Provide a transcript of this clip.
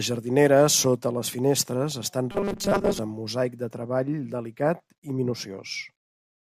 jardineres sota les finestres estan realitzades en mosaic de treball delicat i minuciós.